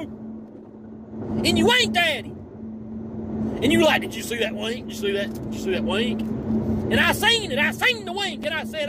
go, and you ain't daddy. And you like, did you see that wink? Did you see that? Did you see that wink? And I seen it. I seen the wink. And I said,